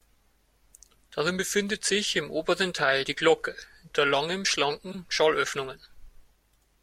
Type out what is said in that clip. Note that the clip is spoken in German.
Darin befindet sich im oberen Teil die Glocke hinter langen schlanken Schallöffnungen.